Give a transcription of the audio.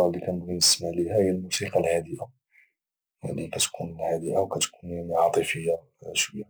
اللي كانبغي نسمع لها هي ما هي الموسيقى الهادئه يعني كاتكون هادئه وكتكون عاطفيه يعني شويه